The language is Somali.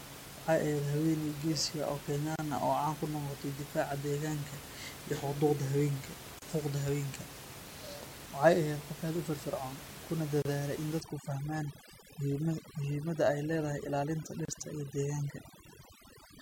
Waxay ahayd haweeney geesi ah oo Kenyan ah oo caan ku noqotay difaaca deegaanka iyo xuquuqda haweenka. Waxay ahayd qof aad u firfircoon, kuna dadaalay in dadku fahmaan muhiimadda ay leedahay ilaalinta dhirta iyo deegaanka.